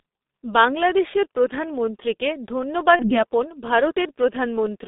বাংলাদেশের প্রধানমন্ত্রীকে ধন্যবাদ জ্ঞাপন ভারতের প্রধানমন্ত্রীর।